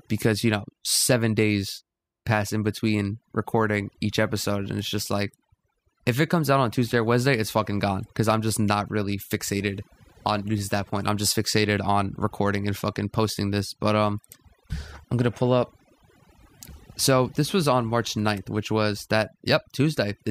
because, you know, seven days pass in between recording each episode. And it's just like, if it comes out on Tuesday or Wednesday, it's fucking gone because I'm just not really fixated on news at that point. I'm just fixated on recording and fucking posting this. But um, I'm gonna pull up. So this was on March 9th, which was that yep Tuesday, the